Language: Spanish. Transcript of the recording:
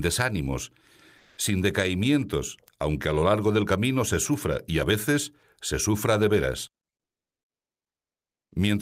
desánimos, sin decaimientos, aunque a lo largo del camino se sufra y a veces se sufra de veras. Mientras